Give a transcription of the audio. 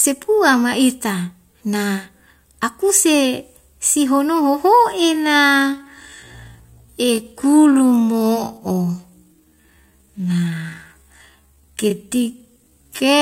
sepua ma'ita na akuse sihono hoho'ena ekulo mo'o na ketik